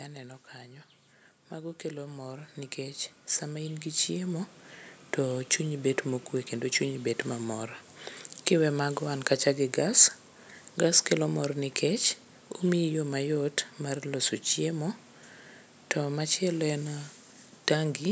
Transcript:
aneno kanyo. Mano kelo mor nikech sama in gi chiemo to chunyi bet mokwe kendo chunyi bet mamor. Kiwe mano wan kacha gi gas. Gas kelo mor nikech omiyi yo mayot mar loso chiemo to machielo en tangi